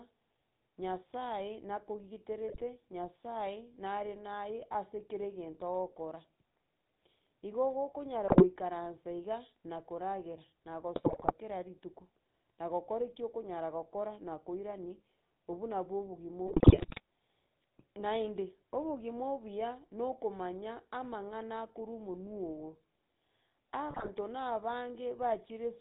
nyasaye nakogigiterete, nyasaye nare naye ase kera egento ogokora. Igo gokonyara goikaransa iga nakoragera na gosoka kera rituko na gokora ekio okonyara gokora na koirani, obu nabwo obogima obuya. Naende, obogima obuya na okomanya amang'ana akorwa omonwe ogo, abanto na bange bachire